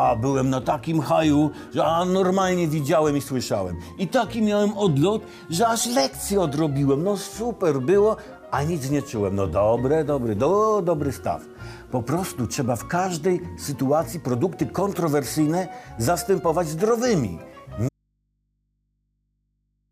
ha, byłem na takim haju, że a, normalnie widziałem i słyszałem. I taki miałem odlot, że aż lekcję odrobiłem. No super było, a nic nie czułem. No dobre, dobry, do, dobry staw. Po prostu trzeba w każdej sytuacji produkty kontrowersyjne zastępować zdrowymi. Nie odżywki,